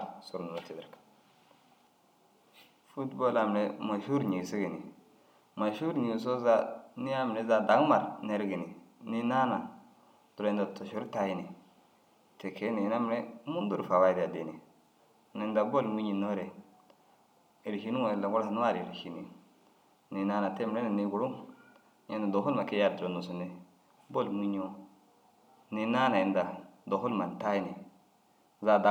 ru suru nuruu tidirig. Fûd bol ai mire mašûr ñigisigi ni mašûr ñigisoo zaga niyaa zaga daguma ru nerigi ni. Nii naana duro inda tušir tayi ni te kee ni inuu mire mundu ru faraaja dii ni. Nuu inda bol mûwii ñenoore êrišiniŋo ille bos numa ru êršenii. Nii naana te mire na nii guru ñendu duhul na kiyai ru duro nûsinni. Bol mûwii ñoo nii naana inda duhul huma tayi ni zaga